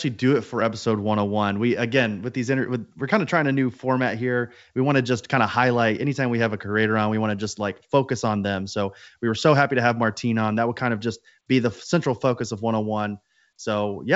do it for episode 101. We again with these inter- with, we're kind of trying a new format here. We want to just kind of highlight anytime we have a creator on, we want to just like focus on them. So we were so happy to have Martín on. That would kind of just be the central focus of 101. So yeah,